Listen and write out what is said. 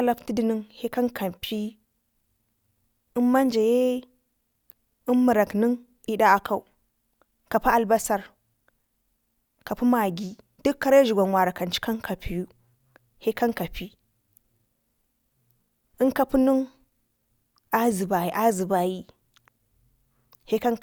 kalaktudi nen he kan kapi ln manjoye ln murak nen l'da akau kapi albasar kapi magi dik kare dlugwan wara kancun kankapi he kankapi lnkapinen azebayi azebayi he kan